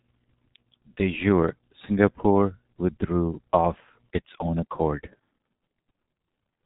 "De jure", Singapore withdrew of its own accord.